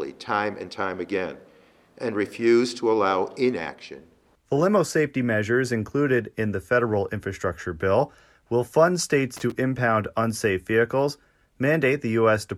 time and time again and refused to allow inaction. The limo safety measures included in the federal infrastructure bill will fund states to impound unsafe vehicles, mandate the U.S.